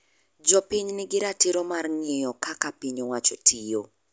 Jopiny ni gi ratiro mar ng'iyo kaka piny owacho tiyo.